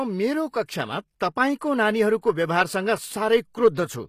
मेरो कक्षामा तपाईँको नानीहरूको व्यवहारसँग साह्रै क्रुद्ध छु!